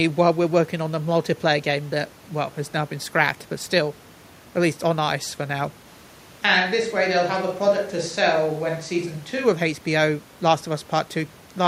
while we're working on the multiplayer game that, well, has now been scrapped, but still, at least on ice for now. And this way, they'll have a product to sell when season two of HBO Last of Us Part Two, Last